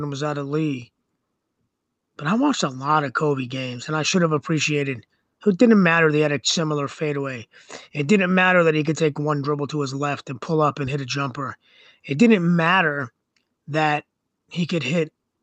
was out of league. But I watched a lot of Kobe games, and I should have appreciated so it didn't matter they had a similar fadeaway. It didn't matter that he could take one dribble to his left and pull up and hit a jumper. It didn't matter that he could hit,